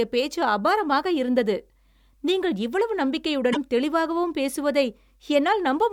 பேச்சு அபாரமாக இருந்தது. நீங்கள் இவ்வளவு நம்பிக்கையுடனும், தெளிவாகவும் பேசுவதை என்னால் நம்ப